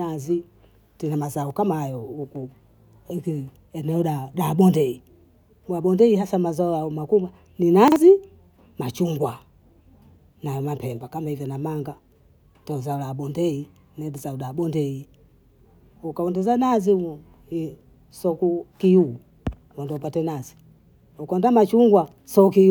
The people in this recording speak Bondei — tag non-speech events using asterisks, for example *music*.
minazi, tuna mazao kama hayo *hesitation* eneo la Bondei. Wabondei hasa mazao yao makubwa ni nazi, machungwa na mapemba kama hivyo namanga, taza la Bondei midsa da Bondei, ukaondeza nazi humo *hesitation* soku kiu we ndo upate nazi, nkwamba machungwa sio